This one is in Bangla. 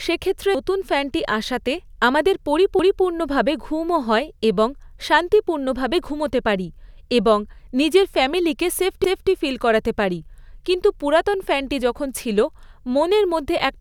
সেক্ষেত্রে নতুন ফ্যানটি আসাতে আমাদের পরিপূর্ণভাবে ঘুমও হয় এবং শান্তিপূর্ণভাবে ঘুমোতে পারি। এবং নিজের ফ্যামিলিকে সেফটি ফিল করাতে পারি, কিন্তু পুরাতন ফ্যানটি যখন ছিল, মনের মধ্যে একটা